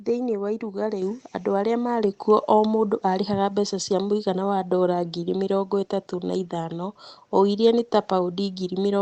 Thĩiniĩ wa iruga rĩu, andũ arĩa marĩ kũo o mũndũ arĩhaga mbeca mũigana wa ndora ngiri mĩrongo ĩtatũ na ithano o iria nĩta paũndi ngiri